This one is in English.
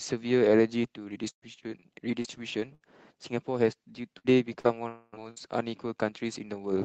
severe allergy to redistribution redistribution Singapore has today become one most unequal countries in the world